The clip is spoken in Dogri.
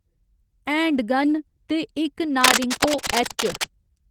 हैंडगन, ते इक नारिंको ऐच्च.